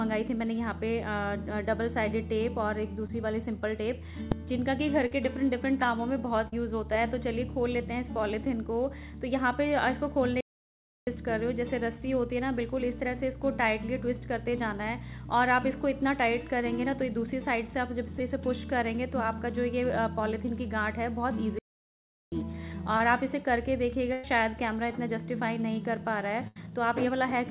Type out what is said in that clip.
मंगाई थी मैंने यहाँ पे डबल साइडेड टेप और एक दूसरी वाली सिंपल टेप जिनका कि घर के डिफरेंट डिफरेंट कामों में बहुत यूज़ होता है तो चलिए खोल लेते हैं इस पॉलीथीन को तो यहाँ पे इसको खोलने ट्विस्ट कर रही हूँ जैसे रस्सी होती है ना बिल्कुल इस तरह से इसको टाइटली ट्विस्ट करते जाना है और आप इसको इतना टाइट करेंगे ना तो ये दूसरी साइड से आप जब से इसे पुश करेंगे तो आपका जो ये पॉलीथीन की गांठ है बहुत ईजिली और आप इसे करके देखिएगा शायद कैमरा इतना जस्टिफाई नहीं कर पा रहा है तो आप ये वाला हैक